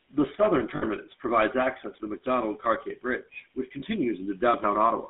The southern terminus provides access to the Macdonald-Cartier Bridge, which continues into downtown Ottawa.